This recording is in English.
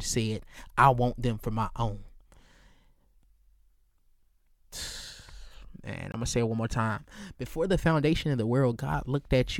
said, I want them for my own. And I'm going to say it one more time. Before the foundation of the world, God looked at